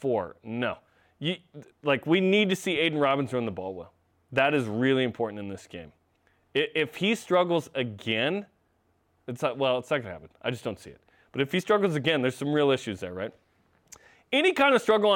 four. No. You, like, we need to see Aidan Robbins run the ball well. That is really important in this game. If he struggles again, it's not, well, it's not gonna happen. I just don't see it. But if he struggles again, there's some real issues there, right? Any kind of struggle on